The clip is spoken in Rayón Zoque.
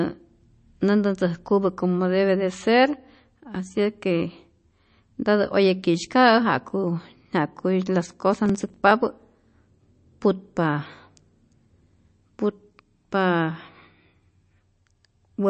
näntä ntzäjkupä como debe de ser, asi es que ntatä oye ki'syka'ä ja'ku ja'ku je las cosas ntzäkpapä putpa putpa